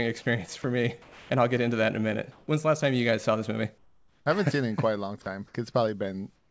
experience for me, and I'll get into that in a minute. When's the last time you guys saw this movie? I haven't seen it in quite a long time. It's probably been